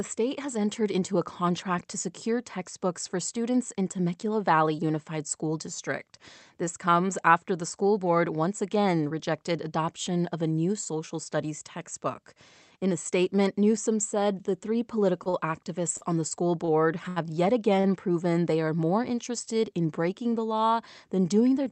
state has entered into a contract to secure textbooks for students in Temecula Valley Unified School District. This comes after the school board once again rejected adoption of a new social studies textbook. In a statement, Newsom said the three political activists on the school board have yet again proven they are more interested in breaking the law than doing their